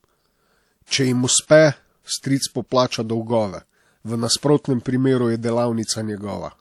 Če jim uspe, stric poplača dolgove, v nasprotnem primeru je delavnica njegova...